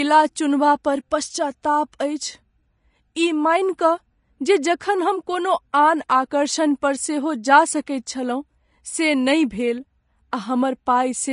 किला चुनबा पर पश्चाताप अछि, ई मानि कऽ जे जखन हम कोनो आन आकर्षण पर सेहो जा सकैत छलहुँ, से नहि भेल आ हमर पाइ